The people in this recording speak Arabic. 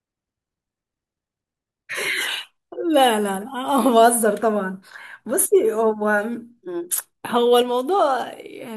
لا لا لا أنا بهزر طبعا بصي هو هو الموضوع